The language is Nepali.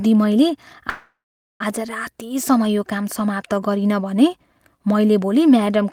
मैले आज रातिसम्म यो काम समाप्त गरिनँ भने, मैले भोलि म्याडमको